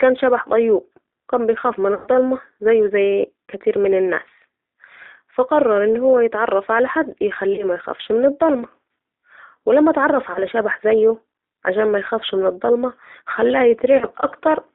كان شبح طيوب ، وكان بيخاف من الضلمه زيه زي كثير من الناس ، فا قرر ان هو يتعرف على حد يخليه ما يخافش من الضلمة... و لما تعرف على شبح زيه علشان ميخافش من الضلمه خلاص يترعب أكتر